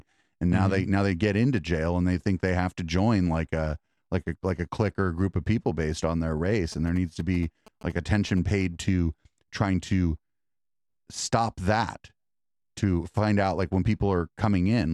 and now mm-hmm. they now they get into jail and they think they have to join like a uh, like a like a clique or a group of people based on their race and there needs to be like attention paid to trying to stop that to find out like when people are coming in